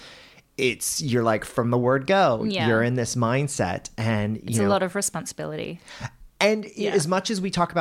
it's you're like from the word go yeah. you're in this mindset and it's know, a lot of responsibility and yeah. as much as we talk about